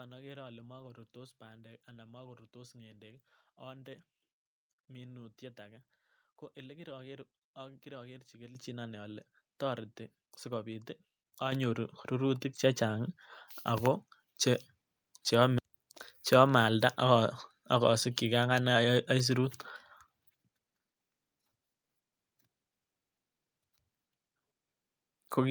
okere ole mokorurtos pandek anan mokorurtos ngendek kii onde minutyet age. Ko ole kirokerji keljino nii ole toreti sikopit onyoru rurutik chechangi ako che cheome aalda ak osikigee akanee aisurut.